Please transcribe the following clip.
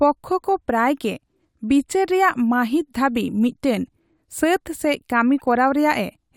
ᱯᱚᱠᱠᱷᱚ ᱠᱚ ᱯᱨᱟᱭ ᱜᱮ ᱵᱤᱪᱟᱹᱨ ᱨᱮᱭᱟᱜ ᱢᱟᱹᱦᱤᱛ ᱫᱷᱟᱹᱵᱤᱡ ᱢᱤᱫᱴᱮᱱ ᱥᱟᱹᱛ ᱥᱮᱪ ᱠᱟᱹᱢᱤ ᱠᱚᱨᱟᱣ ᱨᱮᱭᱟᱜ ᱮ